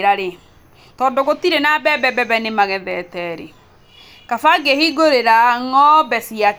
rĩ, tondũ gũtirĩ na mbembe mbembe nĩmagethete rĩ, kaba angĩhingũrĩra ng'ombe ciake,